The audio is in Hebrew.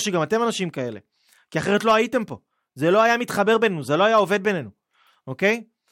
שגם אתם אנשים כאלה. כי אחרת לא הייתם פה. זה לא היה מתחבר בינינו, זה לא היה עובד בינינו, אוקיי?